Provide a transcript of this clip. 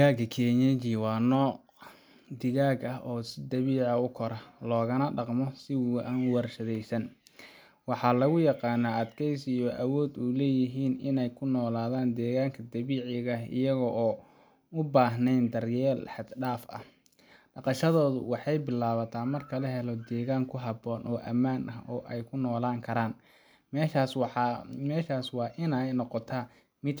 Digaagga kienyeji waa nooc digaag ah oo si dabiici ah u kora, loogana dhaqmo si aan warshadaysnayn. Waxaa lagu yaqaannaa adkeysi iyo awood ay u leeyihiin inay u noolaadaan deegaanka dabiiciga ah iyaga oo aan u baahnayn daryeel xad dhaaf ah. Dhaqashadoodu waxay bilaabataa marka la helo deegaan ku habboon oo ammaan ah oo ay ku noolaan karaan. Meeshaas waa inay noqotaa mid